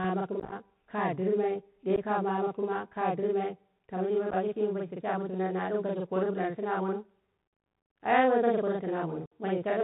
mama kɨma ka dɨrmai, ɗe ka mama kɨma ka dɨrmai ta ɓanje kime boshi tashi amonji na ɗou ganjo kono bɨlana tano amono, ai woi ganjo kono na tano amonou, bono tano